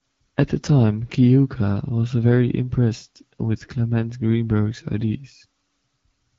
At the time, Kiyooka was very impressed with Clement Greenberg's ideas.